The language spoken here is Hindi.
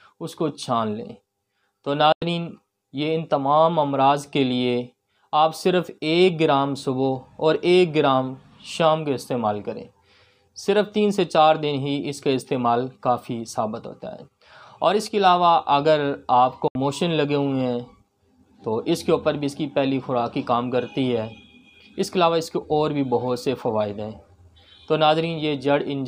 उसको छान लें तो नाजरीन ये इन तमाम अमराज के लिए आप सिर्फ़ एक ग्राम सुबह और एक ग्राम शाम के इस्तेमाल करें सिर्फ तीन से चार दिन ही इसका इस्तेमाल काफ़ी साबित होता है और इसके अलावा अगर आपको मोशन लगे हुए हैं तो इसके ऊपर भी इसकी पहली खुराक ही काम करती है इसके अलावा इसके और भी बहुत से फ़वाद हैं तो नाजरीन ये जड़